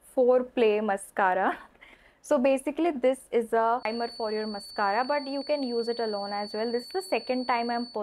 four play mascara so basically this is a primer for your mascara but you can use it alone as well this is the second time i am